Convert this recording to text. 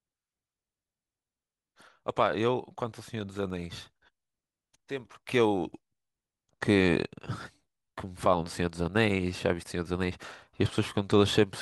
Opa, eu, quanto ao Senhor dos Anéis, tempo que eu, que, que me falam do Senhor dos Anéis, já viste Senhor dos Anéis, e as pessoas ficam todas sempre